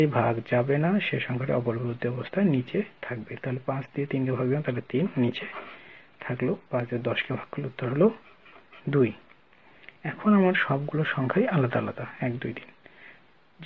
ভাগ যাবে না সে সংখ্যাটি অপরিবর্তিত অবস্থায় নিচে থাকবে তাহলে পাঁচ দিয়ে তিনকে ভাগ দিলাম তাহলে তিন নিচে থাকলো পাঁচ দিয়ে দশকে ভাগ করলে উত্তর হলো দুই এখন আমার সবগুলো সংখ্যাই আলাদা আলাদা এক দুই তিন